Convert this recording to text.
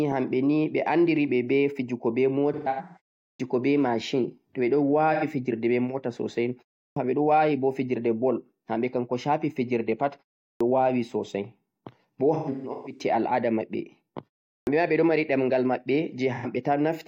ɓe andiri ɓe be fijugo be mota, fijugo be mashin, ɓe ɗo wawi fijugo be mota sosai, so ɓe ɗo wawi bo fijirde ball. Hamɓe kam ko shafi fijirde pat ɗo wawi sosai, bo hanjum on lutti al-ada maɓɓe. Hamɓe ɓe ɗo mari ɗemgal maɓɓe je hamɓe tan